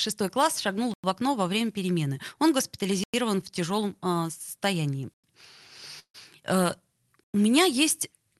шестой класс шагнул в окно во время перемены. Он госпитализирован в тяжелом а, состоянии. А, у меня есть